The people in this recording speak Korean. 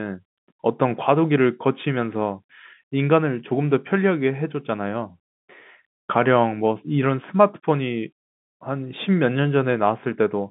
어떤 과도기를 거치면서 인간을 조금 더 편리하게 해줬잖아요. 가령 뭐 이런 스마트폰이 한 십몇 년 전에 나왔을 때도